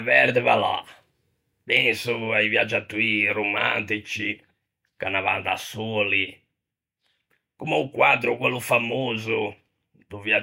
verde vallâ, penso a-i viægiatoî romantici, che anavan da soli, comme o quaddro quello famoso do